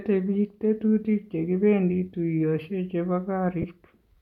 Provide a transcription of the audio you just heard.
Tetei biik tetutik che kibendii tuyoshe che bo koriik.